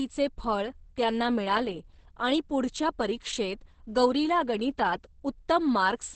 फळ त्यांना मिळाले आणि पुढच्या परीक्षेत गौरीला गणितात उत्तम मार्कस